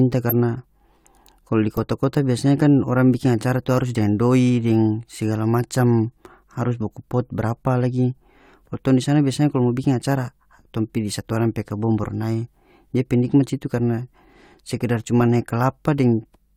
cinta karna kalu di kota-kota biasanya kan orang bikin acara tu harus dengan doi deng segala macam harus baku pot brapa lagi baru tong di sana biasanya kalu mo bikin acara tong pi di satu orang pe kebun baru nae dia pe nikmat situ karna sekedar cuma naik kelapa deng